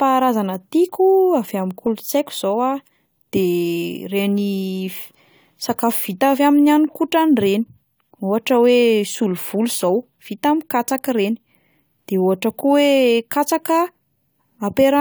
nentim-paharazana tiako avy amin'ny kolontsaiko zao a, de ireny f- sakafo vita avy amin'ny haninkotrana ireny, ohatra hoe solovolo zao vita amin'ny katsaka ireny, de ohatra koa hoe katsaka ampiarahana